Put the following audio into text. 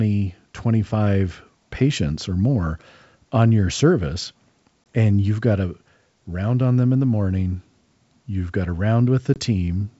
20, 25 patients or more on your service, and you've got to round on them in the morning, You've got a round with the team,